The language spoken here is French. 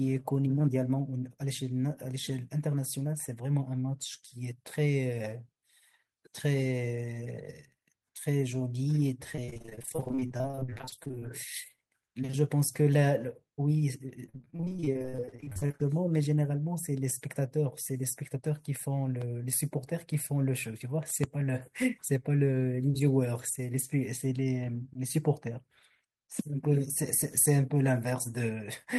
est connu mondialement au- à l'échelle, na- à l'échelle internationale, c'est vraiment un match qui est très, euh, très, très joli et très formidable, parce que je pense que là, le- oui, euh, oui, euh, exactement, mais généralement, c'est les spectateurs, c'est les spectateurs qui font le, les supporters qui font le show, tu vois, c'est pas le, c'est pas le, les joueurs, c'est les, spe- c'est les, les supporters. C'est un peu, c'est, c'est- c'est un peu l'inverse de